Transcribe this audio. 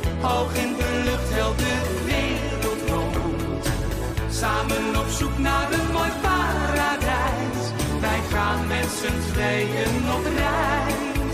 Hoog in de lucht, helpt de wereld rond. Samen op zoek naar een mooi paradijs. Wij gaan met z'n tweeën op reis.